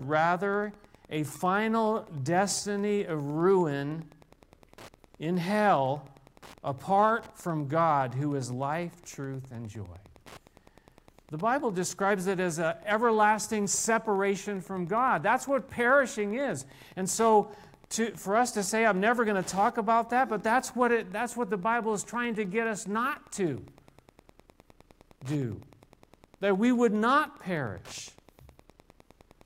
rather a final destiny of ruin in hell apart from God, who is life, truth, and joy. The Bible describes it as an everlasting separation from God. That's what perishing is. And so to, for us to say, I'm never going to talk about that, but that's what, it, that's what the Bible is trying to get us not to do. That we would not perish,